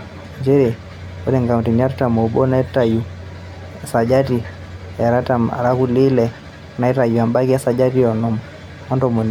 nchere ore inkaontini artam o obo neitayu esajati e aratam ore kulie ile neitayu ebaiki esajati e onom o ntomoni